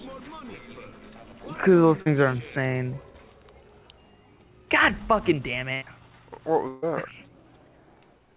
Because those things are insane. God fucking damn it. What was that?